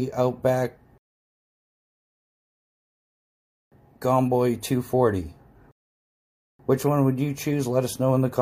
Outback Gomboy 240. Which one would you choose? Let us know in the